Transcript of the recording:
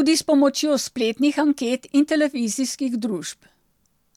Tudi s pomočjo spletnih anket in televizijskih družb.